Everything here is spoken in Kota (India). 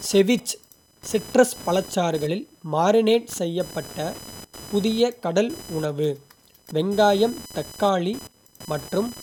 ceviche: citrus பழச்சாறுகளில் marinate செய்யப்பட்ட புதிய கடல் உணவு, வெங்காயம், தக்காளி மற்றும்